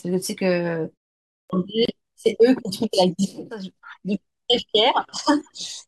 parce que tu sais que Irlandais, c'est eux qui trouvent la Guinness. Je suis très fière.